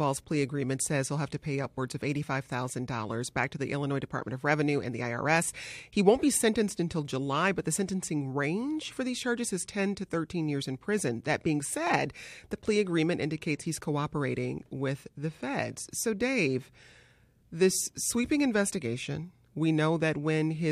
plea agreement says he'll have to pay upwards of eighty-five thousand dollars back to the Illinois Department of Revenue and the IRS. He won't be sentenced until July, but the sentencing range for these charges is ten to thirteen years in prison. That being said, the plea agreement indicates he's cooperating with the feds. So, Dave. This sweeping investigation, we know that when his